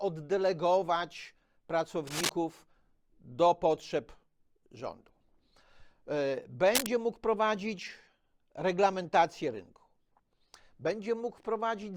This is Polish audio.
oddelegować pracowników do potrzeb rządu. E, będzie mógł prowadzić reglamentację rynku. Będzie mógł wprowadzić